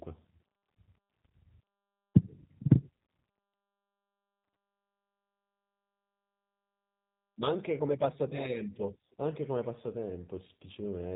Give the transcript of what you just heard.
Ma anche come passatempo, ma anche come passatempo ci- ti ci vuoi